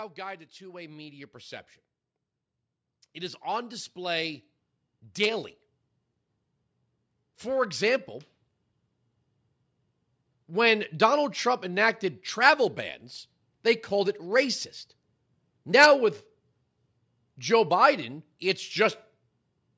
Guide to Two Way Media Perception. It is on display daily. For example, when Donald Trump enacted travel bans, they called it racist. Now, with Joe Biden, it's just